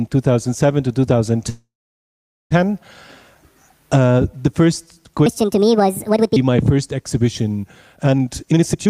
2007 to 2010, uh, the first question to me was what would be my first exhibition? And in an institution